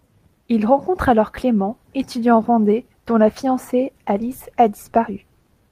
Il rencontre alors Clément, étudiant rwandais, dont la fiancée, Alice, a disparu.